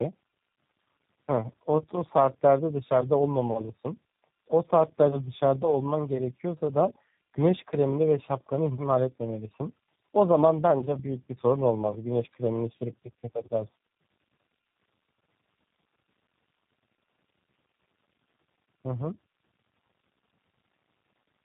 Heh, o, o saatlerde dışarıda olmamalısın. O saatlerde dışarıda olman gerekiyorsa da güneş kremini ve şapkanı ihmal etmemelisin. O zaman bence büyük bir sorun olmaz. Güneş kremini sürüp dikkat edersin. Hı hı,